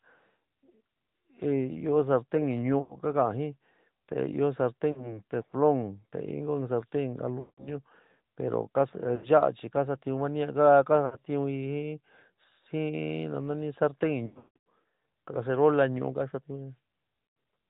io sartén nuu kakaa jii io sartén teflón, te io sartén aluminio pro yora chii kasatio maa ñnix kajotion ñnii, no nani jii sartén ñuu cacerola ñu´u.